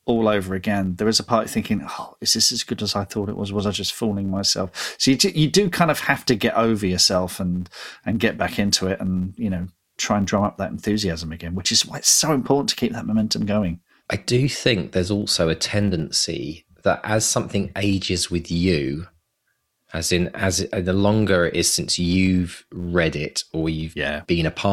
all over again, there is a part of thinking, oh, is this as good as I thought it was? Was I just fooling myself? So you do, you do kind of have to get over yourself and, and get back into it and, you know, try and drum up that enthusiasm again, which is why it's so important to keep that momentum going. I do think there's also a tendency that as something ages with you, as in as uh, the longer it is since you've read it or you've yeah. been a